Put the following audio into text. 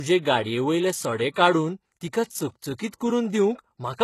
तुजे गाडयेवयले सडे काडून तिका चकचकीत करून दिवंक म्हाका